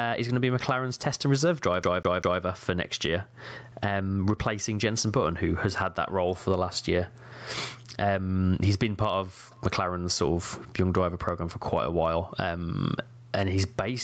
uh, is going to be McLaren's test and reserve driver for next year, um, replacing Jenson Button, who has had that role for the last year. Um, he's been part of McLaren's sort of young driver program for quite a while, um, and he's basically